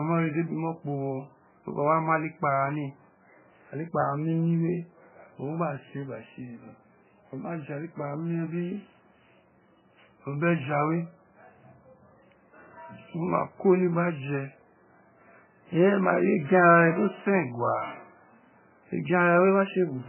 mo ri di ebi kpa uwo bobo wa mu olikpara ni olikpara mimi we wo gba se gbe tse dede wo ma ge olikpara mimi we biri eja we wo ma koni gba je ireye ma ri egin ara ne we do sengis egin ara re wo wa tse wutu